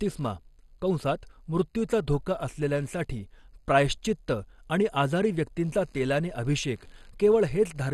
बाप्तिस्मा कंसात मृत्यूचा धोका असलेल्यांसाठी, प्रायश्चित्त आणि आजारी व्यक्तींचा तेलाने अभिषेक केवळ हेच